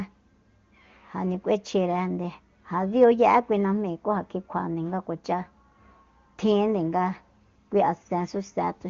ja nik'uechjirende ja díu ye'é kui najmi ku ja kikjuande nga kuacha tjinde nga kui asen suse